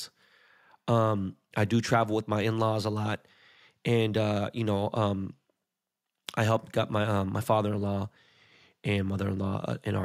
Um, I do travel with my in-laws a lot. And uh, you know, um, I helped got my um, my father-in-law and mother-in-law uh, an